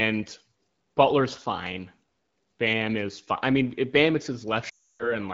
And Butler's fine. Bam is fine. I mean, Bam it's his left and